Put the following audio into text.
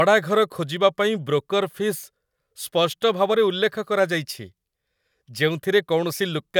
ଭଡ଼ା ଘର ଖୋଜିବା ପାଇଁ ବ୍ରୋକର୍ ଫିସ୍ ସ୍ପଷ୍ଟ ଭାବରେ ଉଲ୍ଲେଖ କରାଯାଇଛି, ଯେଉଁଥିରେ କୌଣସି